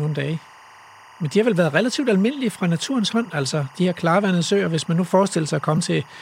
om dagen. Men de har vel været relativt almindelige fra naturens hånd, altså de her klarvandede søer. Hvis man nu forestiller sig at komme til